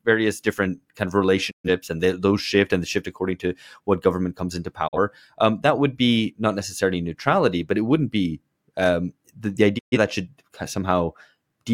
various different kind of relationships and they, those shift and the shift according to what government comes into power um, that would be not necessarily neutrality but it wouldn't be um, the, the idea that should somehow